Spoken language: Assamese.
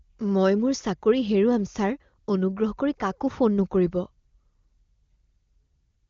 মই মোৰ চাকৰি হেৰুৱাম ছাৰ। অনুগ্ৰহ কৰি কাকো ফোন নকৰিব